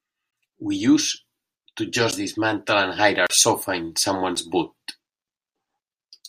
We used to just dismantle and hide our sofa in someone's boot.